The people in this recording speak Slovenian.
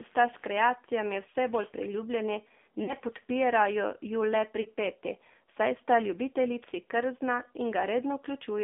sta s kreacijami vse bolj priljubljeni, podpirajo ju le pri Peti, saj sta ljubiteljici krzna in ga redno vključujeta